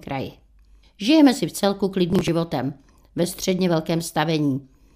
kraji. Žijeme si v celku klidným životem, ve středně velkém stavení,